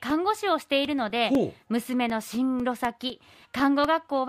看護師をしているので娘の進路先看護学校